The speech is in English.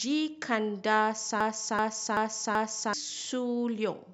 G Kandasamy Shoo Leong